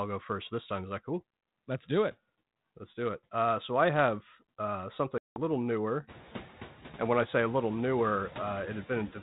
I'll go first this time. Is that cool? Let's do it. Let's do it. Uh, so I have uh, something little newer, and when I say a little newer, uh, it had been in